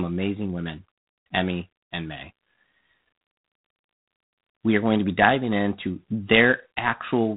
amazing women, Emmy and Mae. We are going to be diving into their actual